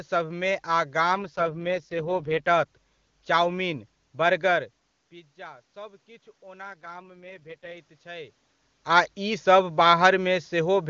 बाहरसभमे आ गामसभमे सेहो भेटत। चाउमीन, बर्गर, पिज़्ज़ा सभकिछु ओना गाममे भेटैत छै, आ ईसभ बाहरमे सेहो